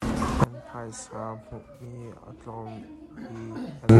An phaisa hmuhmi a tlawm i an